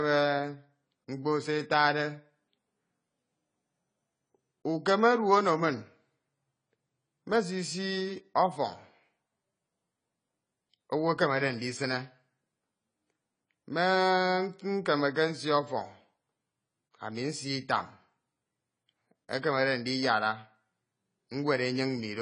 eh mkpo se etade. Ukeme edu ono inñ, mmesi sii ọfọñ owu ekemede ndisime me nkemeke nsii ọfọñ ami nsii itam ekemede nditara nwed enyin inb